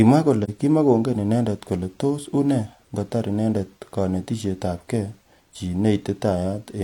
Kimwa kole kimakongen inendet kole tos une ingotar inendet kanetishet ab keek chi neititaat